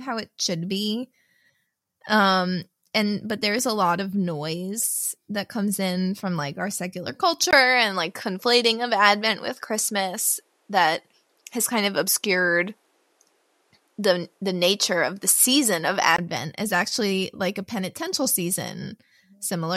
how it should be. Um, and but there's a lot of noise that comes in from like our secular culture and like conflating of Advent with Christmas that has kind of obscured the the nature of the season of Advent as actually like a penitential season similar